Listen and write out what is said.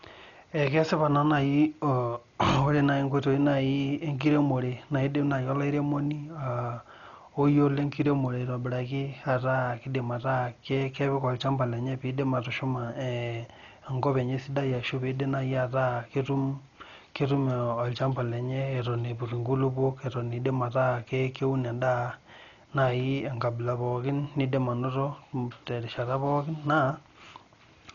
Ekesipa nai ore enkoitoi enkiremore naidim olaremoni oyiolo enkiremore aitobiraki ataa olchamba lenye petum atushuma metaa ketum olchamba lenye eton epir nkulukuok atan aa keun endaa pokki nindim terishata pooki na